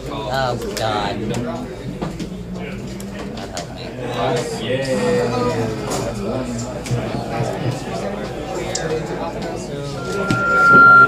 Oh, God. God help me. Yeah.